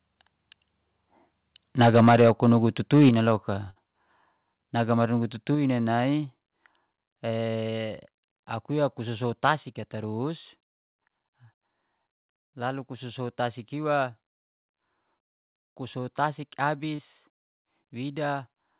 nagamari aku tutuin loka. Ngamari nugu tutuin nai nai le aku ira ku sow sow tasik a tarus laluku sow-sow tasik iwa, ku sow tasik abis wida